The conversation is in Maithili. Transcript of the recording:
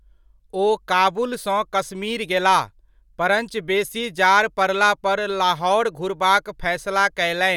ओ काबुलसँ कश्मीर गेलाह, परञ्च बेसी जाड़ पड़ला पर लाहौर घुरबाक फैसला कयलनि।